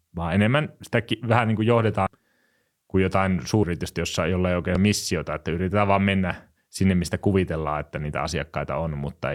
vaan enemmän sitä vähän niin kuin johdetaan kuin jotain suuryritystä, jossa, jolla ei oikein missiota, että yritetään vaan mennä sinne, mistä kuvitellaan, että niitä asiakkaita on, mutta